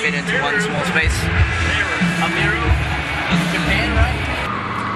into one small space. Amiru, Japan, right?